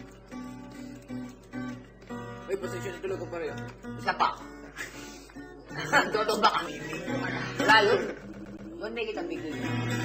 Uy, pasensya na tulog ka Lalo.